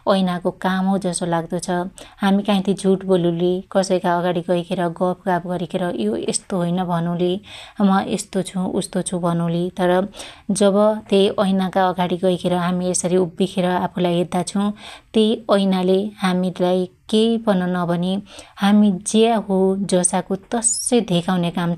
एैनाको काम हो जसो लाग्दो छ । हामी काइथी झुट बोलुली कसैका अगाणी गैखेर गफगाफ गरीखेर यो यस्तो होईन भनुली म यस्तो छु उस्तो छु भनुली तर जब तै एैनाका अगाडी गैखेर हामि यसरी उभ्भीखेर आफुलाई हेद्दा छु त्यई एैनाले हामिलाई केइपन नभनि हामि ज्या हो पसाको तस्सै धेकाउन्या काम